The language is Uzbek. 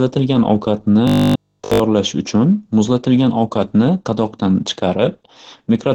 muzlatilgan ovqatni tayorlash uchun muzlatilgan ovqatni qadoqdan chiqarib